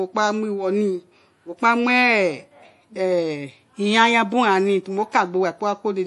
wo wa mu ni iwo kpé ra mu iyanyan biri uran ghan ni ti me ka wo kpé wa ko dédé